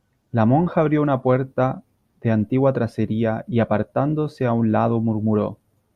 la monja abrió una puerta de antigua tracería , y apartándose a un lado murmuró :